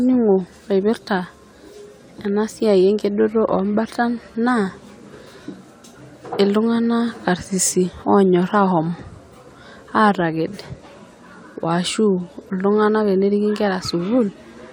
latoning'o loipirta ena siai enkedore oo mbartan, naa iltung'ana karsisi oonyor ashom ataked, oo ashu iltung'ana teneriki ng'era sukul